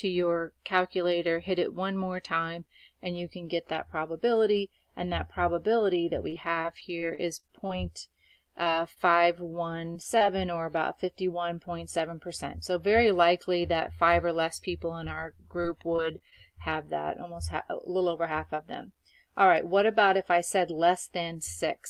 your calculator. Hit it one more time, and you can get that probability and that probability that we have here is uh, 0.517 or about 51.7%. So very likely that five or less people in our group would have that, almost a little over half of them. All right, what about if I said less than 6?